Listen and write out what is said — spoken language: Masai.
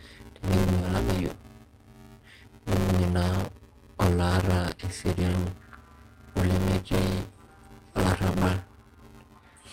tenebung'i olamayio neibung'i naa oloota eseriani olemetii olorrabal